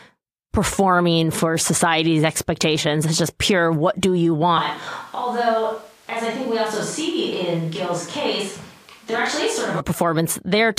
performing for society's expectations. It's just pure what do you want? Although, as I think we also see in Gil's case, there actually is sort of a performance there